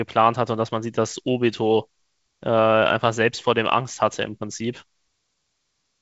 geplant hat und dass man sieht, dass Obito äh, einfach selbst vor dem Angst hatte im Prinzip,